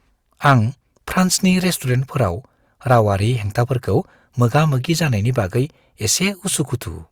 आं फ्रान्सनि रेस्टुरेन्टफोराव रावारि हेंथाफोरखौ मोगा-मोगि जानायनि बागै एसे उसु-खुथु।